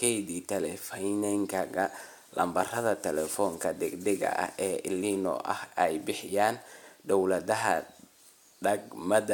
keydi teleefankaaga lambarada telefoonka degdega ah ee El Niño ee ay bixiyaan dawladaha degmada